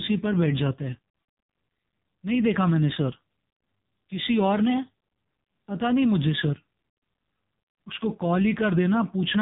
कुर्सी पर बैठ जाता है नहीं देखा मैंने सर किसी और ने पता नहीं मुझे सर उसको कॉल ही कर देना पूछना